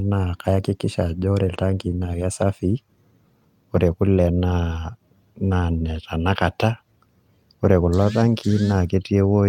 naa kayakikisha ajo ore iltanii naa kesafii ore kule naa ine tanakata ore kulo tankii naa ketii ewuei